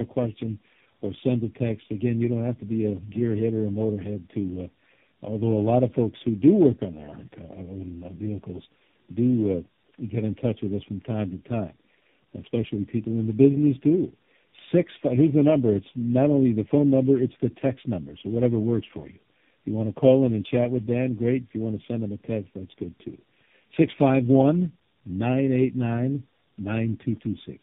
question or send a text. Again, you don't have to be a gearhead or a motorhead to uh, although a lot of folks who do work on their own uh, vehicles do uh, get in touch with us from time to time, especially people in the business too. Six five, here's the number. It's not only the phone number, it's the text number. So whatever works for you. If you want to call in and chat with Dan, great. If you want to send him a text, that's good too. 651 989 9226.